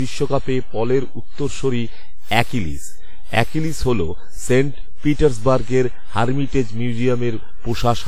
বিশ্বকাপে পলের উত্তরসূরি অ্যাকিলিস৷ অ্যাকিলিস হল সেন্ট পিটার্সবার্গের হার্মিটেজ মিউজিয়ামের পোষা